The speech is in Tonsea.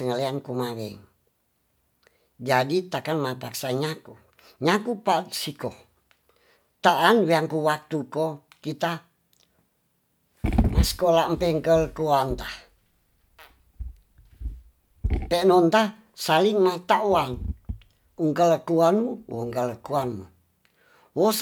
senyaleanku kumaweng jadi takan mapaksa nyaku nyaku pa siko taang weangku waktu ko kita ba skola empengkel tuang ta penon ta saling neta wang ung kelekuang- ung kelekuang wo